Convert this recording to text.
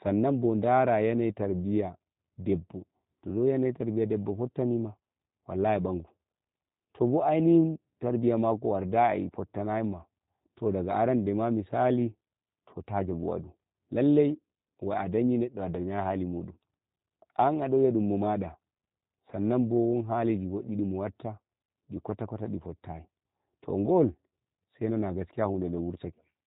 san nan bo ndara yanayi tarbiya debbo to dou yanayi tarbiya debbo fottani ma wallahi nbagu to bo ainihin tarbiya mako wardayi ai fottanayi ma to daga arande ma misali to ta jabu wadu lallai wai a ndayi neddo a ndayayi hali mudum an adon yi'a dum mo mada san nan bo won haliji goddi di mo watta di kwata kwata di fottayi to ngo'ol sei nana gaskiya e ngol wurtake ma